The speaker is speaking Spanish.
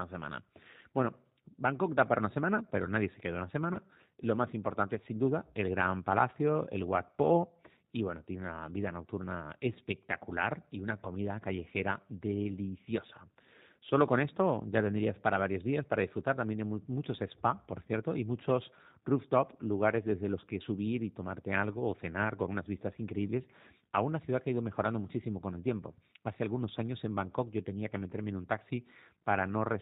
una semana. Bueno, Bangkok da para una semana, pero nadie se queda una semana. Lo más importante es, sin duda, el Gran Palacio, el Wat Po, y bueno, tiene una vida nocturna espectacular y una comida callejera deliciosa. Solo con esto ya tendrías para varios días para disfrutar también de muchos spa, por cierto, y muchos rooftop, lugares desde los que subir y tomarte algo o cenar con unas vistas increíbles a una ciudad que ha ido mejorando muchísimo con el tiempo. Hace algunos años en Bangkok yo tenía que meterme en un taxi para no